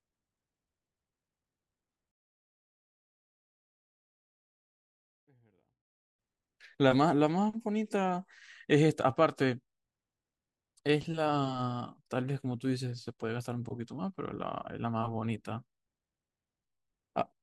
es verdad. La más, la más bonita es esta. Aparte, Es la, tal vez como tú dices, se puede gastar un poquito más, pero la, es la más bonita. Ah,